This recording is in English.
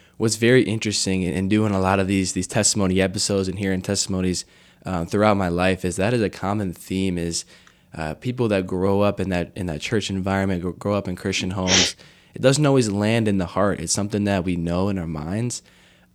what's very interesting in, doing a lot of these these testimony episodes and hearing testimonies uh, throughout my life is that is a common theme is uh, people that grow up in that in that church environment, grow up in Christian homes, it doesn't always land in the heart. It's something that we know in our minds,